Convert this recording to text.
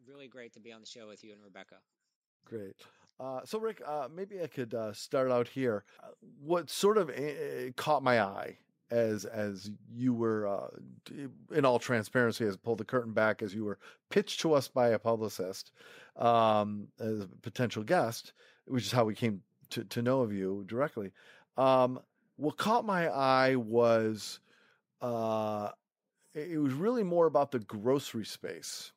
really great to be on the show with you and Rebecca. Great. Uh, so, Rick, uh, maybe I could uh, start out here. Uh, what sort of eh, eh, caught my eye as as you were uh, in all transparency as pulled the curtain back as you were pitched to us by a publicist um, as a potential guest which is how we came to, to know of you directly um, what caught my eye was uh, it was really more about the grocery space